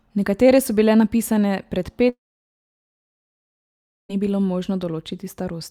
Nekatere so bile napisane pred ni bilo možno določiti starosti.